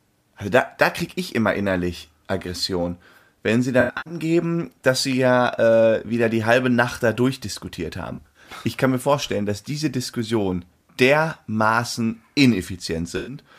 Also da, da kriege ich immer innerlich Aggression. Wenn sie dann angeben, dass sie ja äh, wieder die halbe Nacht da durchdiskutiert haben. Ich kann mir vorstellen, dass diese Diskussionen dermaßen ineffizient sind,